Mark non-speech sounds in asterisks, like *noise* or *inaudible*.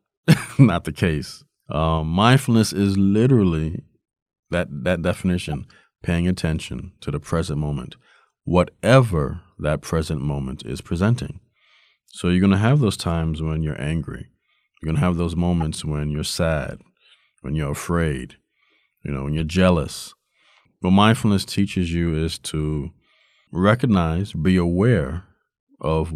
*laughs* not the case. Uh, mindfulness is literally that that definition: paying attention to the present moment, whatever that present moment is presenting. So you're gonna have those times when you're angry. You're gonna have those moments when you're sad, when you're afraid, you know, when you're jealous, what mindfulness teaches you is to recognize, be aware of